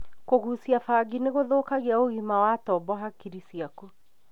Kũgucia bangi nĩgũthũkagia ũgima wa tombo hakiri ciaku